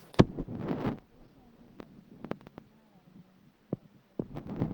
keishaa nimiraki sokonini naata iropiyiani sidain too